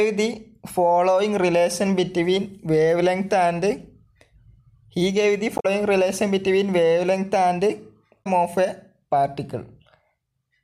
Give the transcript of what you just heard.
the following relation between wave length and he gave the following relation between wave length and of a particle